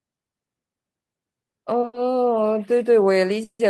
哦，对对，我也理解，